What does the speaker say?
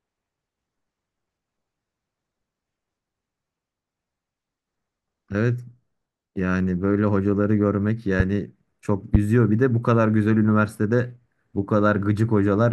evet yani böyle hocaları görmek yani çok üzüyor. Bir de bu kadar güzel üniversitede bu kadar gıcık hocalar